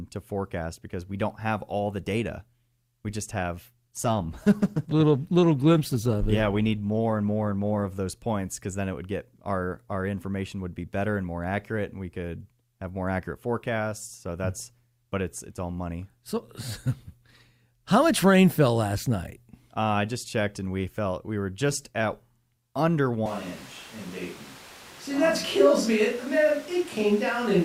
to forecast because we don't have all the data. We just have some little little glimpses of it. Yeah, we need more and more and more of those points because then it would get our our information would be better and more accurate, and we could have more accurate forecasts. So that's but it's it's all money. So How much rain fell last night? Uh, I just checked, and we felt we were just at under one inch in Dayton. See, that um, kills me. It, man, it came down in